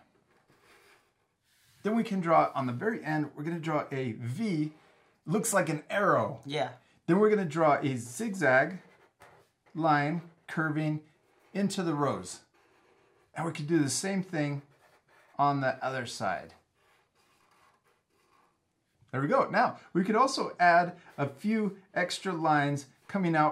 Then we can draw on the very end, we're gonna draw a V, looks like an arrow. Yeah. Then we're gonna draw a zigzag line curving into the rose. And we can do the same thing on the other side. There we go. Now, we could also add a few extra lines coming out